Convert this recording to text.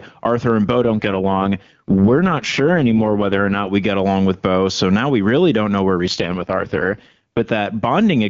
Arthur and Bo don't get along. We're not sure anymore whether or not we get along with Bo. So now we really don't know where we stand with Arthur. But that bonding